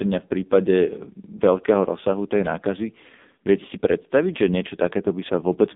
v prípade veľkého rozsahu tej nákazy. Viete si predstaviť, že niečo takéto by sa vôbec